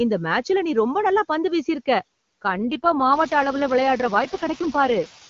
இந்த மேச்சுல நீ ரொம்ப நல்லா பந்து வீசியிருக்க. கண்டிப்பா மாவட்ட அளவுல விளையாடுற வாய்ப்புக் கிடைக்கும் பாரு.